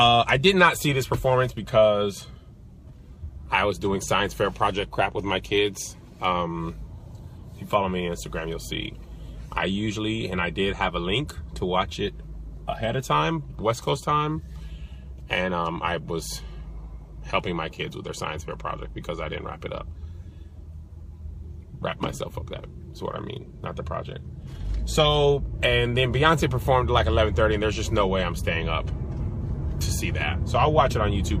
Uh, I did not see this performance because I was doing science fair project crap with my kids. Um, if you follow me on Instagram, you'll see. I usually, and I did have a link to watch it ahead of time, West Coast time, and um, I was helping my kids with their science fair project because I didn't wrap it up. Wrap myself up. That is what I mean, not the project. So, and then Beyonce performed like 11:30, and there's just no way I'm staying up to see that. So I'll watch it on YouTube